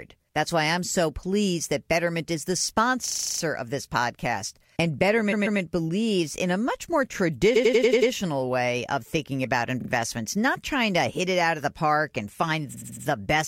That's why I'm so pleased that Betterment is the sponsor of this podcast. And Betterment believes in a much more traditional way of thinking about investments, not trying to hit it out of the park and find the best